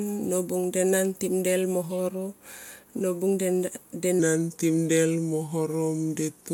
nobung denan timdel mo horo, nobung dena timdel